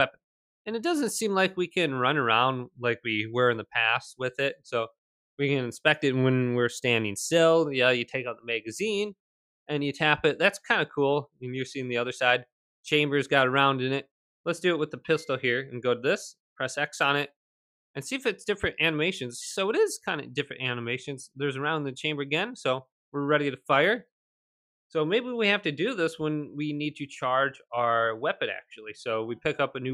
weapon. And it doesn't seem like we can run around like we were in the past with it. So we can inspect it when we're standing still. Yeah, you take out the magazine and you tap it. That's kind of cool. And you're seeing the other side. Chamber's got a round in it. Let's do it with the pistol here and go to this, press X on it, and see if it's different animations. So it is kind of different animations. There's around the chamber again, so we're ready to fire. So maybe we have to do this when we need to charge our weapon, actually. So we pick up a new